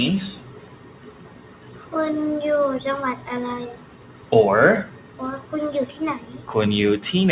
means? Or? Or คุณอยู่ที่ไหนคุณอยู่ที่ไห